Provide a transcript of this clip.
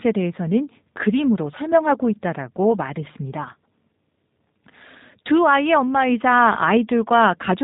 대해서는 그림으로 설명하고 있다라고 말했습니다. 두 아이의 엄마이자 아이들과